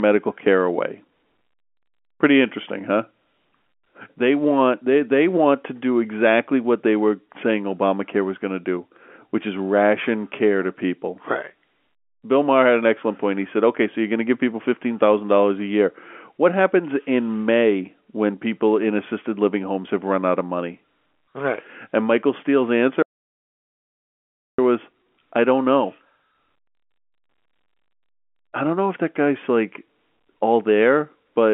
medical care away. Pretty interesting, huh? They want they they want to do exactly what they were saying Obamacare was going to do which is ration care to people. Right. Bill Maher had an excellent point. He said, okay, so you're going to give people $15,000 a year. What happens in May when people in assisted living homes have run out of money? Right. And Michael Steele's answer, was, I don't know. I don't know if that guy's like all there, but